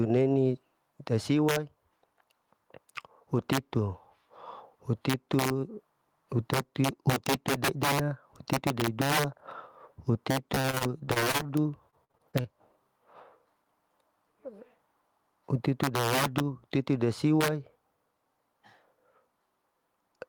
neni dasiwai, hutitu, hutitu-hutaitu-hutitu deidana, hutitu dei dua, hutitu da wadu hutitu dawadu, hutitu dasiwai,